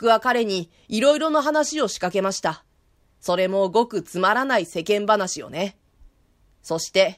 は彼にいろいろな話を仕掛けました。それもごくつまらない世間話をね。そして、